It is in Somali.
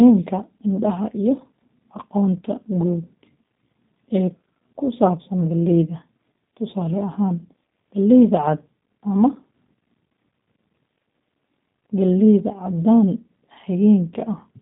dareenka indhaha iyo aqoonta guud ee ku saabsan galleyda; tusaale ahaan, galleyda cad ama caddaan xigeenka ah,